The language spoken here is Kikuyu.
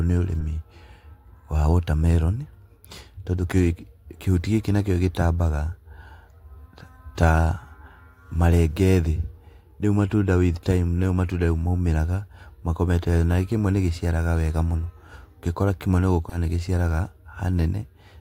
nĩ ũrĩmi wa water melon tondũ kĩhuti gĩki nakĩo gĩtambaga ta marenge thĩ, rĩu matunda with time nĩguo matunda maumagĩra makomete thĩ. Na kĩmwe nĩ gĩciaraga wega mũno, ũngĩkora kĩmwe nĩ ũgũkora nĩ gĩciaraga hanene